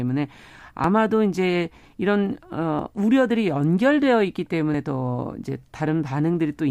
때문에 아마도 이제 이런 어 우려들이 연결되어 있기 때문에 더 이제 다른 반응들이 또